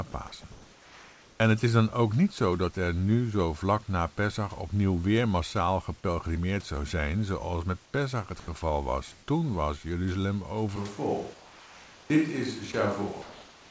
Pasen. En het is dan ook niet zo dat er nu zo vlak na Pesach opnieuw weer massaal gepelgrimeerd zou zijn, zoals met Pesach het geval was. Toen was Jeruzalem overvol. Dit is Shavuot.